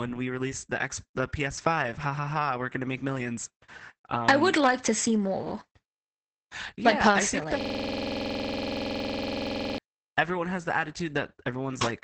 when we release the X the PS five, ha ha ha, we're gonna make millions. Um, I would like to see more. Yeah, like personally, I think everyone has the attitude that everyone's like,